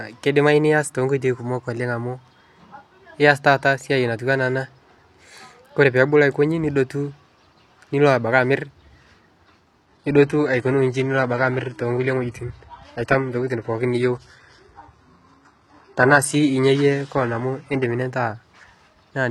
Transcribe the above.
keidimai nias too nkoitoi kumok oleng amu ias taata esiai natiu ana ena kore pee ebulu aiko inje nidotu, nilo abaiki amir, idotu abaiki aikunuu inchi nilo amir toonkulie wejitin aitam itokitin pookin niyeu, tenaa sii enya iyie koan indim nintaa naa